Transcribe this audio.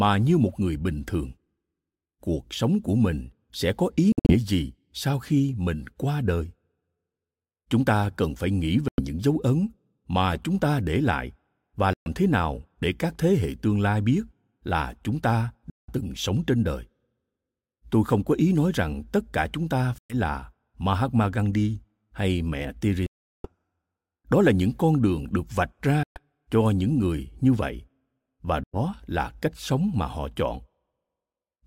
mà như một người bình thường cuộc sống của mình sẽ có ý nghĩa gì sau khi mình qua đời chúng ta cần phải nghĩ về những dấu ấn mà chúng ta để lại và làm thế nào để các thế hệ tương lai biết là chúng ta từng sống trên đời tôi không có ý nói rằng tất cả chúng ta phải là mahatma gandhi hay mẹ Teresa. Đó là những con đường được vạch ra cho những người như vậy và đó là cách sống mà họ chọn.